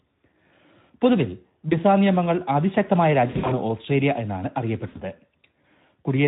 പൊതുവിൽ വിസ നിയമങ്ങൾ അതിശക്തമായ രാജ്യമാണ് ഓസ്ട്രേലിയ എന്നാണ് അറിയപ്പെടുന്നത്